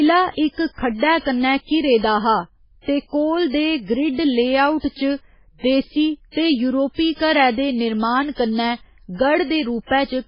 कि'ला इक खड्ढै कन्नै घिरे दे हा ते कोल दे ग्रिड लेआउट च देसी ते यूरोपी घरै दे निर्माण कन्नै गढ़ दे रूपै च